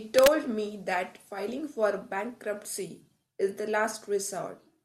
told me that filing for bankruptcy is the last resort.